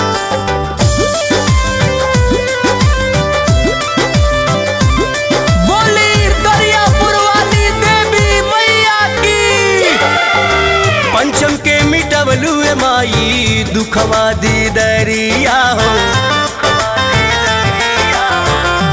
सुखमा दरिया हो